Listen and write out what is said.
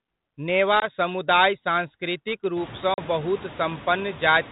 नेवा समुदाय सांस्कृतिक रूपसँ बहुत सम्पन्न जाति